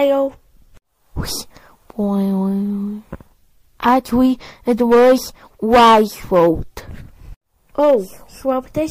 style. Actually, it was Wise fault. Oh, swap the